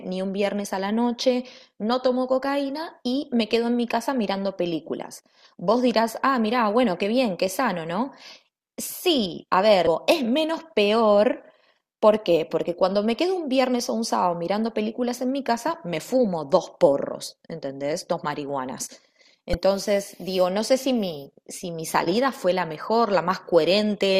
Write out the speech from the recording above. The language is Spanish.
ni un viernes a la noche, no tomo cocaína y me quedo en mi casa mirando películas. Vos dirás, ah, mirá, bueno, qué bien, qué sano, ¿no? Sí, a ver, digo, es menos peor. ¿Por qué? Porque cuando me quedo un viernes o un sábado mirando películas en mi casa, me fumo dos porros, ¿entendés? Dos marihuanas. Entonces, digo, no sé si mi, si mi salida fue la mejor, la más coherente,